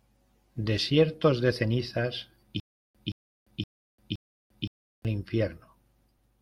desiertos de cenizas y el Infierno.